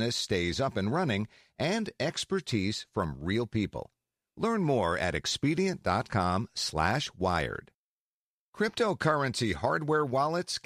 stays up and running, and expertise from real people. Learn more at expedient.com/wired. Cryptocurrency hardware wallets